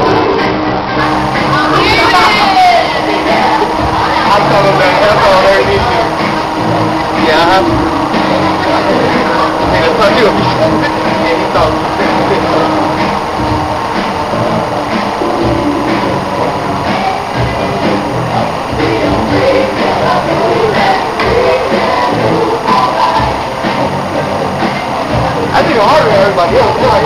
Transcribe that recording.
i think gonna go hard, man. I'm